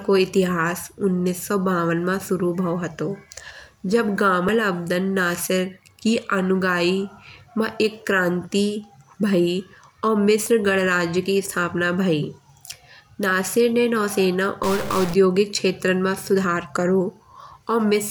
को इतिहास उन्नीस सौ बावन मा शुरू भाओ हतो। जब गमाल अब्दन नासिर की अनुगई मा एक क्रांति भई। और मिश्र गणराज्य की स्थापना भई। नासिर ने नौसेना और औद्योगिक क्षेत्रों मा सुधार करो। और मिश्र